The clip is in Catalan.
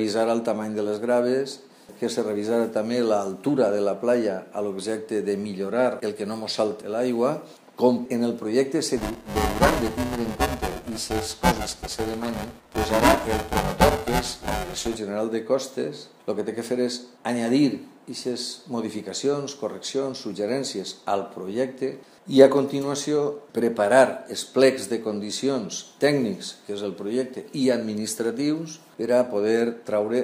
revisara el tamany de les graves, que se revisara també l'altura de la playa a l'objecte de millorar el que no mos salte l'aigua com en el projecte se diu, hauran de tindre en compte aquestes coses que se demanen, pues ara el promotor, que és la Direcció General de Costes, el que té que fer és añadir aquestes modificacions, correccions, suggerències al projecte i a continuació preparar els plecs de condicions tècnics, que és el projecte, i administratius per a poder traure